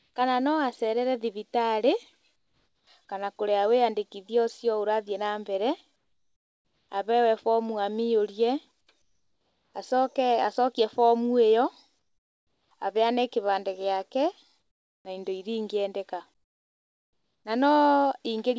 Kana no acerere thibitarĩ kana kũrĩa wĩyandĩkithia ũcio ũrathiĩ na mbere aheyo bomu amĩihũrie, acoke acokie bomu ĩyo aneyane kĩbandĩ gĩake na indo iria ingĩendeka. Na no aingĩrie